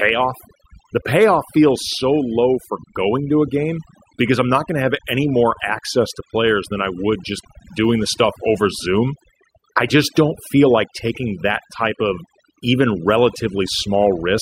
payoff, the payoff feels so low for going to a game because I'm not going to have any more access to players than I would just doing the stuff over Zoom. I just don't feel like taking that type of even relatively small risk